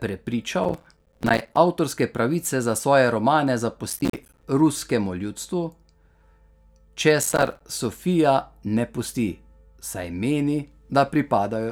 prepričal, naj avtorske pravice za svoje romane zapusti ruskemu ljudstvu, česar Sofija ne pusti, saj meni, da pripadajo